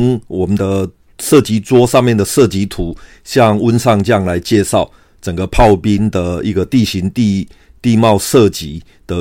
我们的设计桌上面的设计图，向温上将来介绍整个炮兵的一个地形地。地貌涉及的